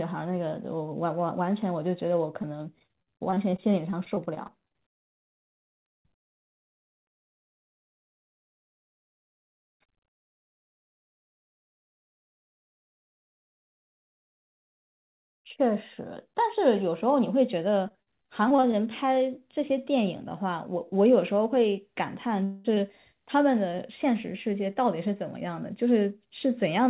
孩儿那个，我完完完全我就觉得我可能完全心理上受不了，确实，但是有时候你会觉得韩国人拍这些电影的话，我我有时候会感叹，是他们的现实世界到底是怎么样的，就是是怎样